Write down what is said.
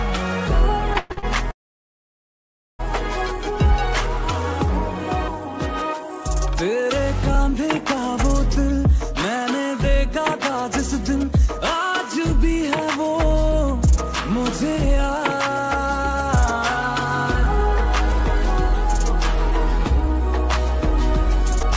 तेरे कांधे का वो मैंने देखा था जिस दिन